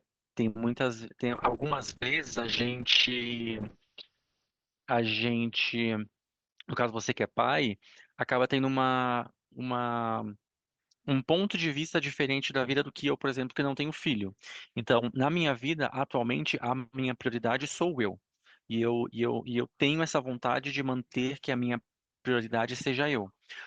tem muitas, tem algumas vezes a gente, a gente, no caso você que é pai, acaba tendo uma, uma um ponto de vista diferente da vida do que eu, por exemplo, que não tenho filho. Então, na minha vida, atualmente, a minha prioridade sou eu. E eu, e eu, e eu tenho essa vontade de manter que a minha prioridade seja eu.